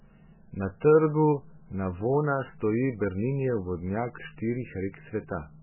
Na trgu Navona stoji Berninijev vodnjak štirih rek sveta.